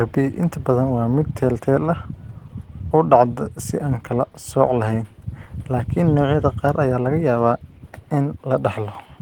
inta badan waa mid teel teel ah (u dhacda si aan kala sooc lahayn) laakiin noocyada qaar ayaa laga yaabaa in la dhaxlo.